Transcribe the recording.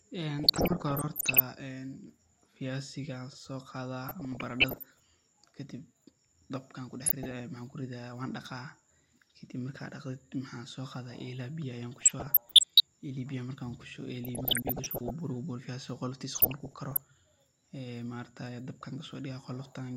ee tan marki horee viazi ga ayan soqaadaa ama baradadha, dabka ayan ku daxridhaya maxaa ku ridhi wan daaqi, kadiib waxan so qadayaa ela biya ayan kushiwayaa, marka biya kushuwo elihi wuu buri wuu buri ee viazi qoloftisa qawo marku karo, dabkan kasodigayaa, ee qoloftan